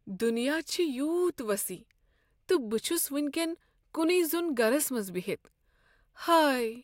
دنیا چھےٚ یوٗت وسیع تہٕ بہٕ چھس وٕنۍ کین کنے زوٚن گرس منٛز بہتھ۔ ہاے!